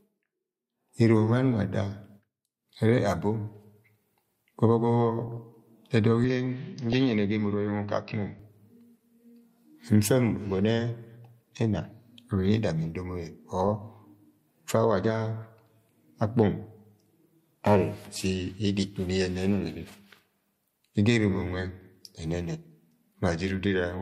Erom wa nung ada ẹrẹ abo gọbọgo̱bọ ẹdọk yin gi nyẹnẹ ga ẹmot ọyọngọ mfe mọ egọnẹ ẹna ubin yida min-ndomo yẹ or fa awa ja-a-akpọng areb si-i-i ida itum iyẹn ne ẹnung ebi ege eromo nwẹ ẹnẹnẹb ema adiri udiri ayungọ